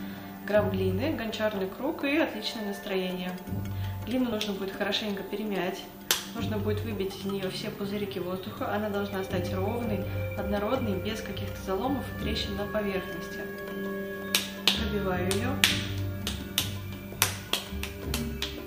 грамм глины, гончарный круг и отличное настроение. Глину нужно будет хорошенько перемять. Нужно будет выбить из нее все пузырики воздуха. Она должна стать ровной, однородной, без каких-то заломов и трещин на поверхности взбиваю ее.